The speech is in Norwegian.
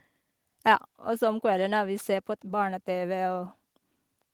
Ja, og så om kvelden, da, vi ser på et barne-TV og